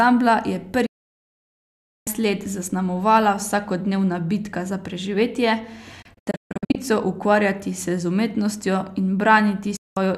ansambla je prvih dvanajst let zaznamovala vsakodnevna bitka za preživetje ter pravico ukvarjati se z umetnostjo in braniti svojo